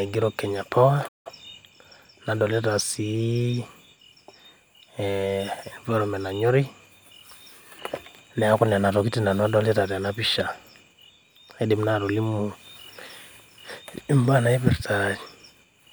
naigero kenya power nadolta si ewoi nanyori neaku nona tokitin nanu adolita taa tenapisha na kaidim atolimu mbaa naipirta